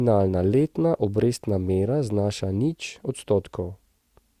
Nominalna letna obrestna mera znaša nič odstotkov.